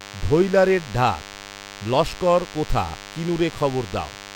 ঢৈলারে ডাক, লস্কর কোথা, কিনুরে খবর দাও